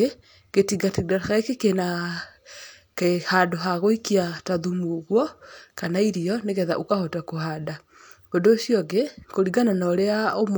gĩtingatinga gĩkĩ kĩna, handũ ha gũikia ta thumu ũguo, kana irio nigetha ũkahota kũhanda. Ũndũ ũcio ũngĩ kũringana na ũrĩa ũmwe